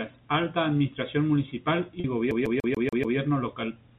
alta administración municipal y gobierno local.